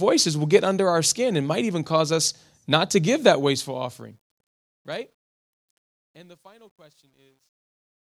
voices will get under our skin and might even cause us not to give that wasteful offering. Right? And the final question is